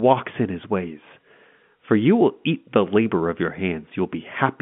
walks in his ways. For you will eat the labor of your hands, you'll be happy,